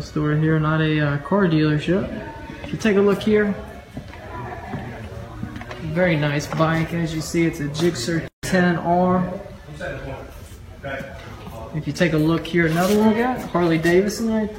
store here, not a uh, car dealership. If you take a look here, very nice bike. As you see, it's a Gixxer 10R. If you take a look here, another one we got, Harley Davidson right